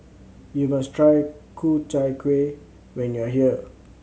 you must try Ku Chai Kuih when you are here